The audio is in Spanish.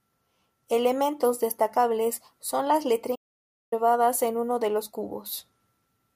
Elementos destacables son las letrinas conservadas en uno de los cubos.